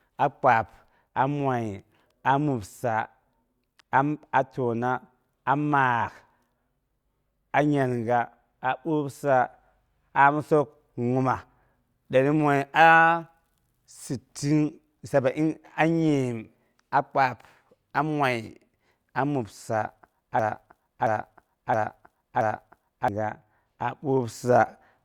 A kpab a moi, a mobsa, a tauna, a maak a ngyanga a boobsa, a amsok ngimas dari moi a sittin sabain. A nyim, a kpab, a moi a mobsi a ngynaga, a boobsa,